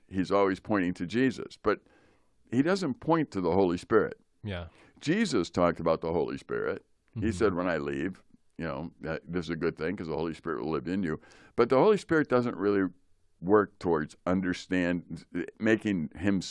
He's always pointing to Jesus, but he doesn't point to the Holy Spirit. Yeah. Jesus talked about the Holy Spirit. Mm-hmm. He said, "When I leave, you know, that, uh, this is a good thing because the Holy Spirit will live in you." But the Holy Spirit doesn't really work towards understand making